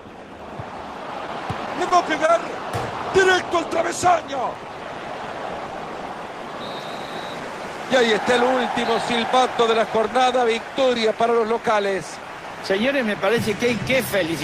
Y ahí está el último silbato de la jornada, victoria para los locales. Señores, me parece que hay que felicitar